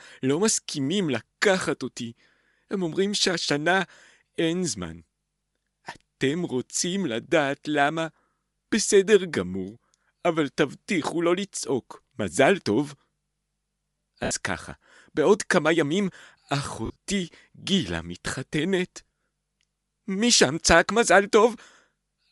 לא מסכימים לקחת אותי. הם אומרים שהשנה אין זמן. אתם רוצים לדעת למה? בסדר גמור, אבל תבטיחו לא לצעוק. מזל טוב. אז ככה, בעוד כמה ימים אחותי גילה מתחתנת. משם צעק מזל טוב,